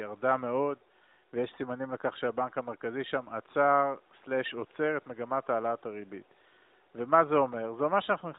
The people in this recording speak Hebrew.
ירדה מאוד. ויש סימנים לכך שהבנק המרכזי שם עצר, סלש עוצר את מגמת העלאת הריבית. ומה זה אומר? זה אומר שאנחנו